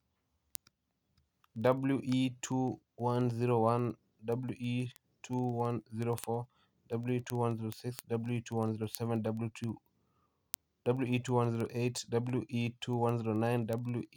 WE2101, WE2104, WE2106, WE2107, WE2108, WE2109, WE2110,